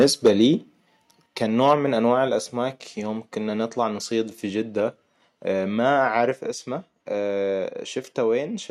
بالنسبة لي كان نوع من أنواع الأسماك يوم كنا نطلع نصيد في جدة ما اعرف اسمه شفته وين